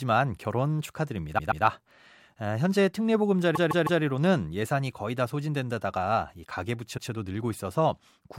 이르지만 결혼 축하드립니다. 아, 현재 특례보금자리로는 예산이 거의 다 소진된다다가 가계부채도 늘고 있어서